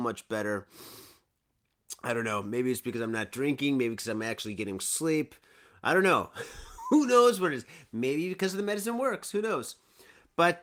much better. I don't know. Maybe it's because I'm not drinking. Maybe because I'm actually getting sleep. I don't know. Who knows what it is? Maybe because the medicine works. Who knows? But